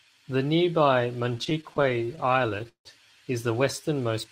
The nearby Monchique Islet is the westernmost